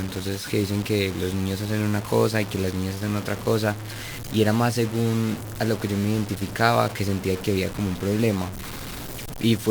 entonces que dicen que los niños hacen una cosa y que las niñas hacen otra cosa, y era más según a lo que yo me identificaba, que sentía que había como un problema. Y fue